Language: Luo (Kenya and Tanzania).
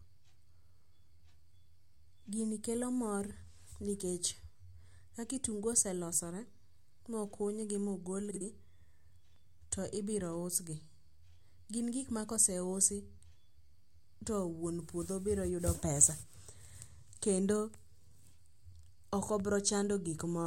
Gini kelo mor nikech ka kitungu oselosore mokunygi mogolgi to ibiro usgi. Gin gikma koseusi to wuon puodho biro yudo pesa kendo okobrochando gikmoko.